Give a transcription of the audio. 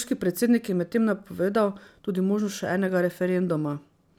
Turški predsednik je medtem napovedal tudi možnost še enega referenduma.